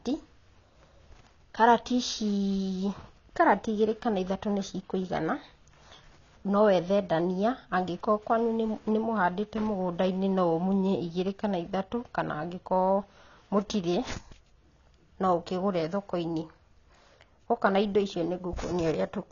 Karati ici , karati igĩrĩ kana ithatũ nĩ cikũigana, no wethe ndania, angĩkorwo kwanyu nĩ mũhandĩte mũgũnda-inĩ no ũmunye igĩrĩ kana ithatũ, kana angĩkorwo mũtirĩ, no ũkĩgũre thoko-inĩ, woka na indo icio nĩ ngũkuonia ũrĩa